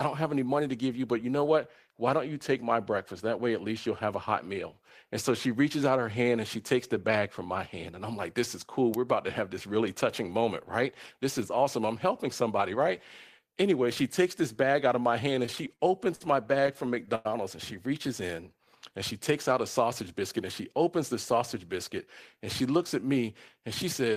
don't have any money to give you, but you know what? Why don't you take my breakfast? That way, at least you'll have a hot meal. And so she reaches out her hand and she takes the bag from my hand. And I'm like, this is cool. We're about to have this really touching moment, right? This is awesome. I'm helping somebody, right? Anyway, she takes this bag out of my hand and she opens my bag from McDonald's and she reaches in and she takes out a sausage biscuit and she opens the sausage biscuit and she looks at me and she says,